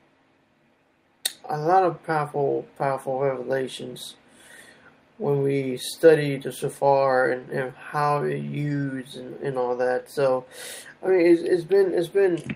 a lot of powerful, powerful revelations when we studied the shofar and, and how it used and, and all that. So, I mean, it's, it's been it's been